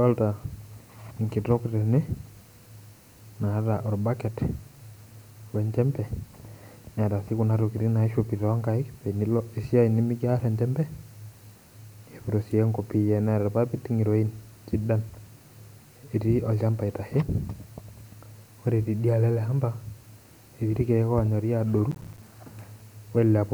kadolta enkitok tebe, naata orbaket wenchembe, neeta si kuna tokiting naishopi tonkaik tenilo esiai nimikiar enchembe, nishopito si enkopiyia neeta irpapit ng'iroin sidan. Etii olchamba aitashe, ore tidialo ele hamba etii irkeek onyori, oilepa